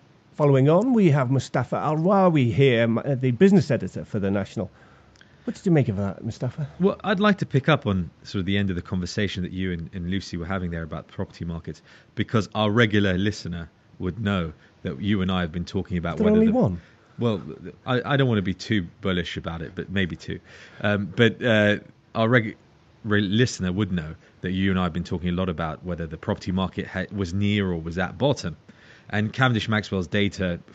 following on we have mustafa al-rawi here uh, the business editor for the national what did you make of that, Mustafa? Well, I'd like to pick up on sort of the end of the conversation that you and, and, Lucy were having there about property markets, because our regular listener would know that you and I have been talking about whether only the, one well, I, I don't want to be too bullish about it, but maybe too. Um, but uh, our regular listener would know that you and I have been talking a lot about whether the property market ha- was near or was at bottom. And Cavendish Maxwell's data